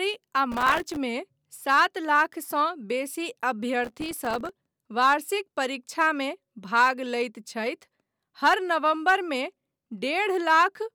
आ मार्च मे सात लाखसँ बेसी अभ्यर्थीसभ वार्षिक परीक्षामे भाग लैत छथि, हर नवंबरमे डेढ़ लाख